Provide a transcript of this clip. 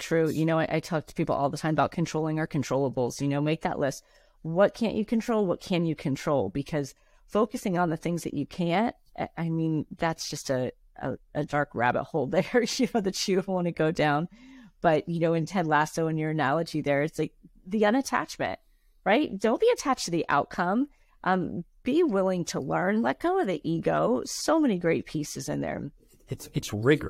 true. You know, I, I, talk to people all the time about controlling our controllables. You know, make that list what can't you control? What can you control? Because focusing on the things that you can't, I mean, that's just a, a, a dark rabbit hole there, you know, that you want to go down. But, you know, in Ted Lasso and your analogy there, it's like the unattachment, right? Don't be attached to the outcome. Um, be willing to learn, let go of the ego. So many great pieces in there. It's, it's rigor